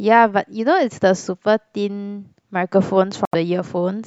ya but you know it's the super thin microphones from the earphones